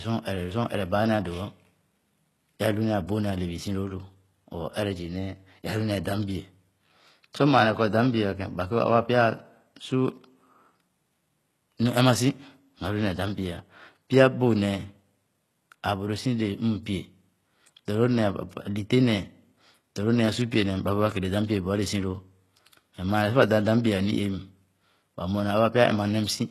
sor o'ere, o'sar o'ere bàa nu adoowo ẽ a'lu néé abõh néé ãle bü si lõõ lõ. Ere zii néé é ãlu néédam bie. Sa maa néé kɔ dam-bie a'kẽn, ba kérè kɔ aba pya su nu ɛm'ma si nɔ ãlu néédam bie ã. Pya bõh néé, aa bu lõõ si déé mm-pie dɔ loo neh, neh li-téh néé dɔ loo néé a'su pie nem, ba be͂e͂ wa kérè dam'bie bu ali si lõõ. But maa néé sor ba dãn dambie ani-éé, ba mue nua aba pya ɛm'ma nɛm si